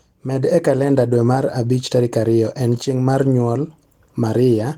Med e kalenda dwe mar abich tarik ariyo en chieng' mar nyuol maria